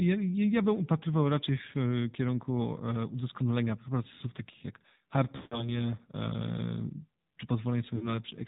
Ja, bym upatrywał raczej w kierunku udoskonalenia procesów takich jak hartowanie, czy pozwolenie sobie lepsze